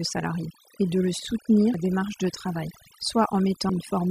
au salarié et de le soutenir démarche de travail, soit en mettant une